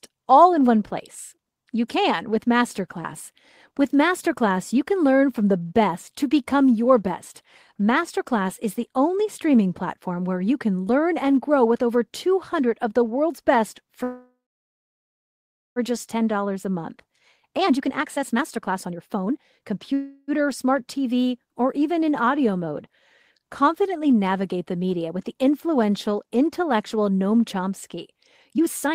all in one place? You can with Masterclass. With Masterclass, you can learn from the best to become your best. Masterclass is the only streaming platform where you can learn and grow with over 200 of the world's best for just $10 a month. And you can access Masterclass on your phone, computer, smart TV, or even in audio mode. Confidently navigate the media with the influential, intellectual Noam Chomsky. Use science